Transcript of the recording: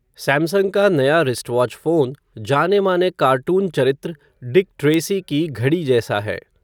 Samsung का नया, wristwatch phone, जानेमाने कार्टून चरित्र, डिक ट्रेसी की घड़ी जैसा है